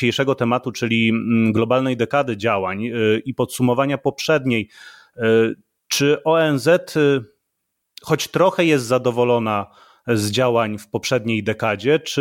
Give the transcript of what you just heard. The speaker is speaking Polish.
dzisiejszego tematu, czyli mm, globalnej dekady działań y, i podsumowania poprzedniej. Y, czy ONZ choć trochę jest zadowolona z działań w poprzedniej dekadzie, czy,